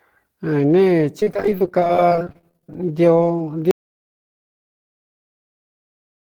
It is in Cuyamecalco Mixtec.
vinetí kaꞌa i du ka ntio ntío